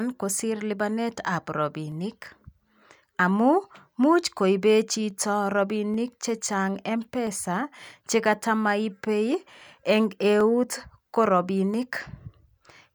kosir lipanet ab robinik amun much koiben chito rabinik chechang MPESA chekata maipe en eut ko robinik,